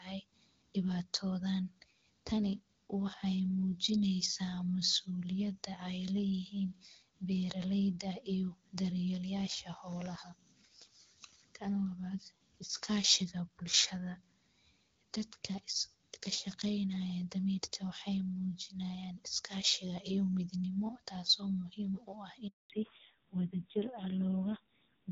ee diwatothan tani wexee mujineysaa masuliyada ee leyihin beera leyda iyo daryelayasha xolaha, tan lawaad iskashiga bulshaada, dadka ka shaqeynayo dameerta wexee mujinayan iskashiga iyo dadnimo taso muhiim wadha jir ah loga